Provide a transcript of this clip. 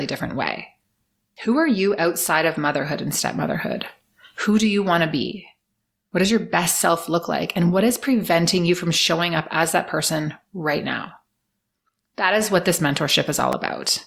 different way. Who are you outside of motherhood and stepmotherhood? Who do you want to be? What does your best self look like? And what is preventing you from showing up as that person right now? That is what this mentorship is all about.